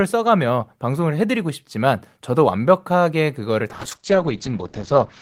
써가며 방송을 해드리고 싶지만 저도 완벽하게 그거를 다 숙지하고 있진 못해서